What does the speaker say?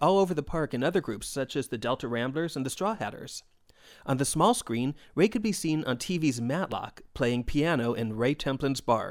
all over the park in other groups such as the Delta Ramblers and the Straw Hatters. On the small screen, Ray could be seen on TV's Matlock playing piano in Ray Templin's bar,